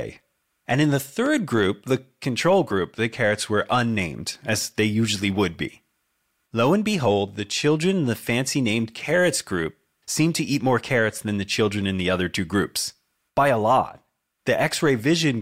day. And in the third group, the control group, the carrots were unnamed, as they usually would be. Lo and behold, the children in the fancy named carrots group seemed to eat more carrots than the children in the other two groups, by a lot. The X ray vision